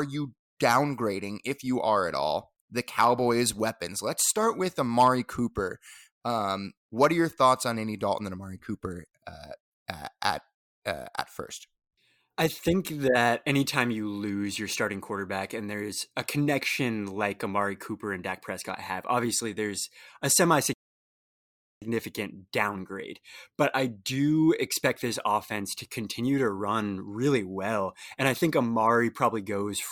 you downgrading, if you are at all, the Cowboys' weapons? Let's start with Amari Cooper. Um, what are your thoughts on Andy Dalton and Amari Cooper uh, uh, at uh, at first? I think that anytime you lose your starting quarterback, and there's a connection like Amari Cooper and Dak Prescott have, obviously there's a semi significant downgrade. But I do expect this offense to continue to run really well. And I think Amari probably goes